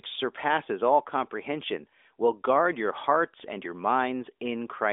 surpasses all comprehension, will guard your hearts and your minds in Christ